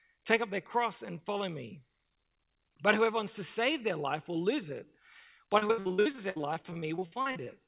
take up their cross, and follow me. But whoever wants to save their life will lose it, but whoever loses their life for me will find it.